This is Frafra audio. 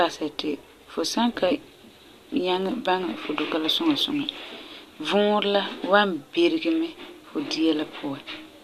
basɛ ti fu san ka nyaŋɛ baŋɛ fu duka la suŋa suŋa, vuurɔ la wan berege mɛ fu dia la.